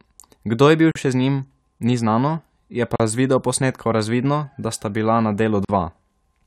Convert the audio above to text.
Kdo je bil še z njim, ni znano, je pa z videoposnetkov razvidno, da sta bila na delu dva.